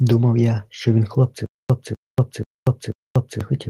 Думав я, що він хлопців хотів